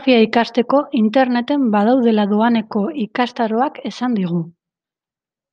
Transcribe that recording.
ikasteko Interneten badaudela doaneko ikastaroak esan digu.